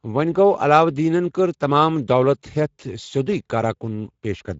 وو٘نہِ گو، علاؤالدینن كٕر تمام دولت ہٮ۪تھ سِیوٚدُیہ کارا کُن پیش